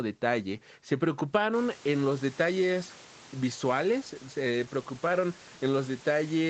detalle. Se preocuparon en los detalles visuales, se preocuparon en los detalles